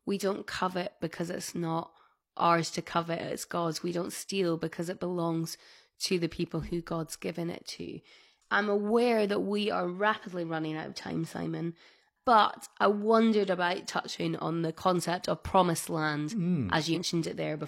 We don't covet because it's not ours to covet, it's God's. We don't steal because it belongs to the people who God's given it to. I'm aware that we are rapidly running out of time, Simon, but I wondered about touching on the concept of promised land, mm. as mentioned it there